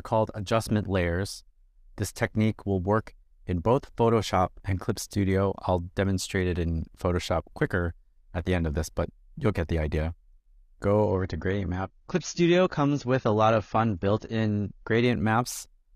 called adjustment layers. This technique will work in both Photoshop and Clip Studio. I'll demonstrate it in Photoshop quicker at the end of this, but you'll get the idea. Go over to gradient map. Clip Studio comes with a lot of fun built-in gradient maps.